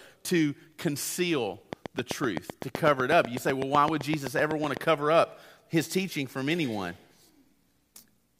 to conceal the truth, to cover it up. You say, well, why would Jesus ever want to cover up his teaching from anyone?